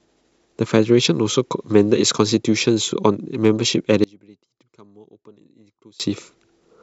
the federation also amended its constitutions on remembership eligibility to can more open and inclusive